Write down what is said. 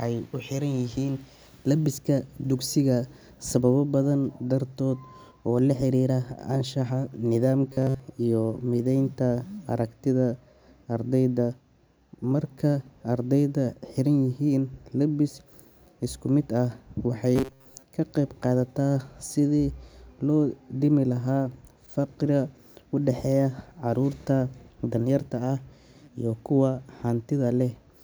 u xiran yihiin labiska dugsiga sababo badan dartood oo la xiriira anshaxa, nidaamka iyo mideynta aragtida ardayda. Marka ardaydu xiran yihiin labis isku mid ah, waxay ka qeyb qaadataa sidii loo dhimi lahaa farqiga u dhexeeya carruurta danyarta ah iyo kuwa hantida leh.